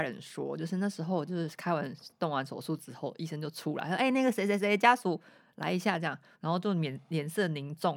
人说，就是那时候，就是开完动完手术之后，医生就出来说：“哎，那个谁谁谁家属来一下。”这样，然后就脸脸色凝重